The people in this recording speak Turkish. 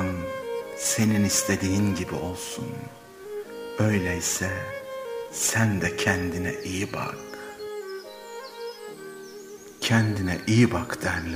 senin istediğin gibi olsun. Öyleyse sen de kendine iyi bak. Kendine iyi bak derler,